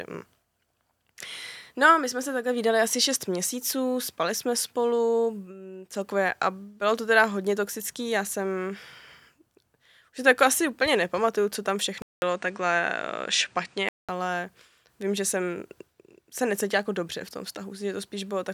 Mm. No, my jsme se takhle vydali asi 6 měsíců, spali jsme spolu mm, celkově a bylo to teda hodně toxický, já jsem už to jako asi úplně nepamatuju, co tam všechno bylo takhle eh, špatně, ale vím, že jsem se necítila jako dobře v tom vztahu. Že to spíš bylo